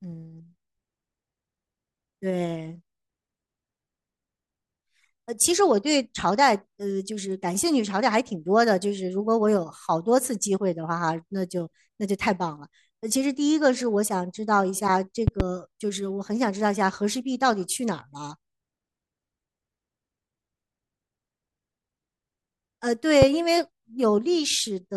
嗯，对。呃，其实我对朝代，呃，就是感兴趣，朝代还挺多的。就是如果我有好多次机会的话，哈，那就那就太棒了。呃，其实第一个是我想知道一下这个，就是我很想知道一下和氏璧到底去哪儿了。呃，对，因为有历史的